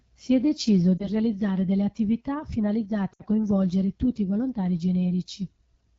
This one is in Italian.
Si è deciso di realizzare delle attività finalizzate coinvolgere tutti i volontari generici.